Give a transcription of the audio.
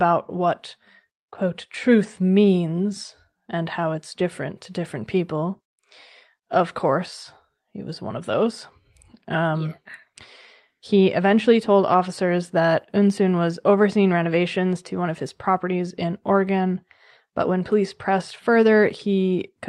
about what, quote, truth means and how it's different to different people. Of course, he was one of those. Um, yeah. He eventually told officers that Eunsoon was overseeing renovations to one of his properties in Oregon, but when police pressed further, he could